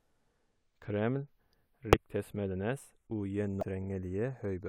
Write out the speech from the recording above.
Kreml - ryktesmedenes ugjennomtrengelige